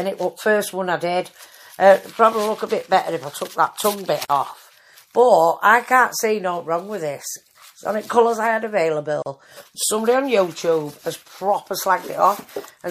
And it was first one I did. Uh, probably look a bit better if I took that tongue bit off. But I can't see no wrong with this it colours I had available. Somebody on YouTube has proper slagged it off and